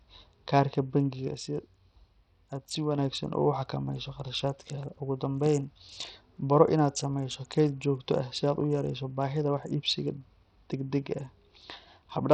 kaarka bangiga si aad si wanaagsan ugu xakameyso qarashaadka. Ugu dambayn, baro inaad samayso kayd joogto ah si aad u yareyso baahida wax iibsiga degdega ah.